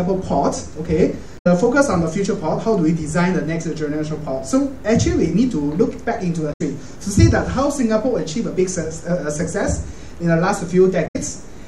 Singapore port, okay? uh, focus on the future part. How do we design the next generation part? So actually, we need to look back into the history to see that how Singapore achieved a big su uh, success in the last few decades.